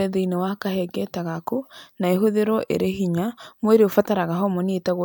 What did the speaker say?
thĩinĩ wa kahengereta gaku na ĩhũthĩrũo ĩrĩ hinya, mwĩrĩ ũbataraga homoni ĩtagwo